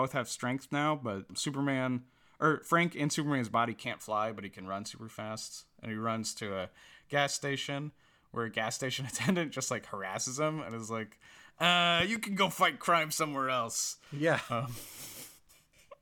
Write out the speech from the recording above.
both have strength now, but Superman or Frank in Superman's body can't fly, but he can run super fast. And he runs to a gas station where a gas station attendant just like harasses him and is like, uh, you can go fight crime somewhere else. Yeah. Um,